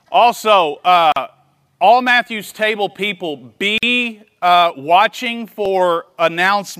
also, uh, all Matthew's Table people be uh, watching for announcements